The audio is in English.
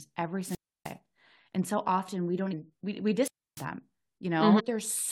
every And so often we don't even we, we them, you know. Mm-hmm but there's so